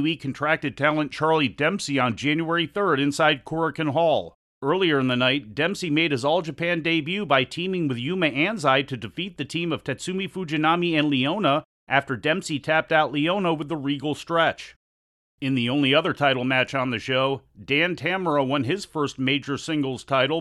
contracted talent Charlie Dempsey on January 3rd inside Korakuen Hall. Earlier in the night, Dempsey made his All Japan debut by teaming with Yuma Anzai to defeat the team of Tatsumi Fujinami and Leona after Dempsey tapped out Leona with the Regal stretch. In the only other title match on the show, Dan Tamura won his first major singles title,